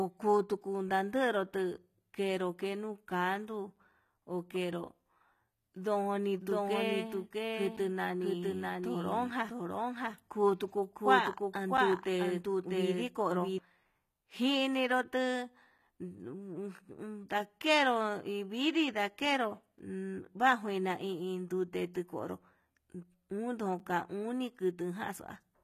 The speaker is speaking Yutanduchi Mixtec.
okuru kutu ndakero tuu kenru kenuka kanduu okeru ndojoni tuke, kutuu nani tonronja kuru kuu kua andute vidikonro njinirutu un un ndakero idivi ndakero vajuina i iin ndute ndetikoro uun nduka uni nikutu njuanxa.